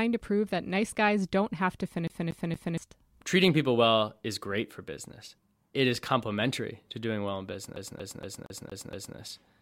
to prove that nice guys don't have to finish last. Treating people well is great for business. It is complementary to doing well in business.